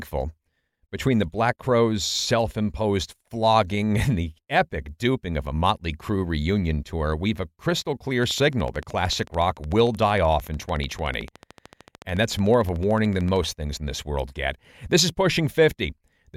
thankful. Between the Black Crowes' self imposed flogging and the epic duping of a Motley Crue reunion tour, we've a crystal clear signal that classic rock will die off in 2020. And that's more of a warning than most things in this world get. This is Pushing 50, the